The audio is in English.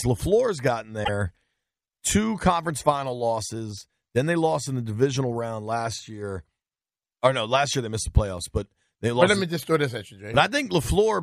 LaFleur's gotten there, two conference final losses. Then they lost in the divisional round last year. Or no, last year they missed the playoffs, but they lost. But let me just throw this at you, Jay. But I think LaFleur